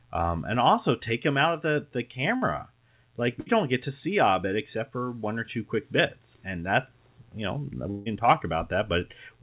Um, and also take him out of the, the camera like we don't get to see Abed except for one or two quick bits, and that's you know we didn't talk about that, but